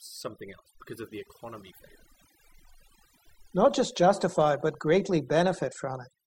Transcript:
something else, because of the economy failing. Not just justify, but greatly benefit from it.